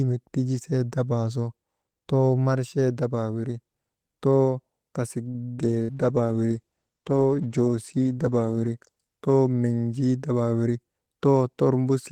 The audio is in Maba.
tisijee dabaa wiri, too marchee dabaa wiri, too tasik jee dabaa wiri, too joosii dabaa wiri, too menjii dabaa wiri, too tormbosii